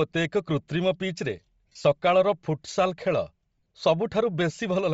ମୋତେ ଏକ କୃତ୍ରିମ ପିଚ୍‌ରେ ସକାଳର ଫୁଟସାଲ୍ ଖେଳ ସବୁଠାରୁ ବେଶୀ ଭଲ